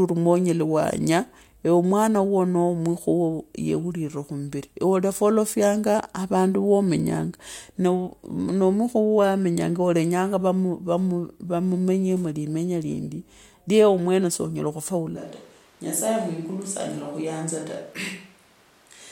mwonyela wanye, ewe mwanaluua noo mwikho wuuo yewuulire khumiviri ewe woofolofyanga avandu wa menyanga, noo noo mwikho wuuo amenyanga oleenyanga vamumenyi musimenya lindi lya ewe mwene so inyala khufuwa ta, nyasaye mwikulu sanyale khuyonza mmmh.